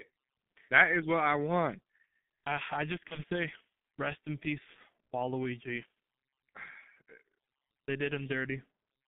That is what I want. I, I just gotta say, rest in peace, Waluigi. They did him dirty.